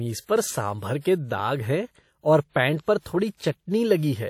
कमीज पर सांभर के दाग हैं और पैंट पर थोड़ी चटनी लगी है।